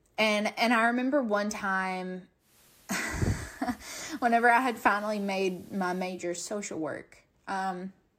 and and I remember one time, whenever I had finally made my major social work, um,